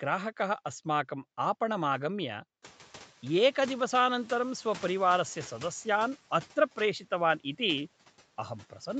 ग्राहकः अस्माकम् आपणमागम्य एकदिवसानन्तरं स्वपरिवारस्य सदस्यान् अत्र प्रेषितवान् इति अहं प्रसन्नः